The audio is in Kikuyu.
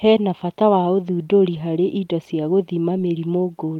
Hena bata wa ũthundũri harĩ indo cia gũthima mĩrimũ